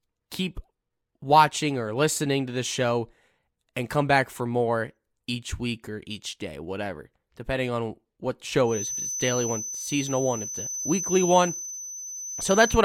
keep watching or listening to the show and come back for more each week or each day, whatever, depending on what show it is. If it's daily one, seasonal one, if the weekly one. So that's what